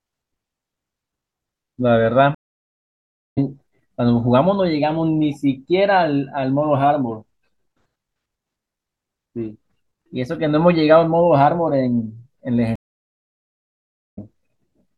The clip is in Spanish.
la verdad. que cuando jugamos no llegamos ni siquiera al, al modo hardcore. Sí. Y eso que no hemos llegado al modo hardcore en, en legendario.